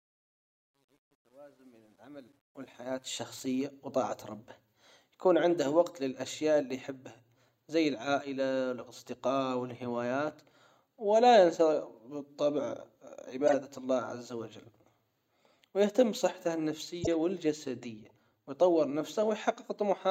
ويعيش بتوازن بين العمل والحياة الشخصية وطاعة ربه يكون عنده وقت للاشياء اللي يحبها زي العائلة الاصدقاء والهوايات ولا ينسى بالطبع عبادة عز وجل ويتم صحته النفسية والجسدية ويطور نفسه ويحقق طموحاته.